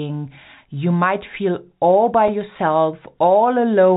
You might feel all by yourself, all alone.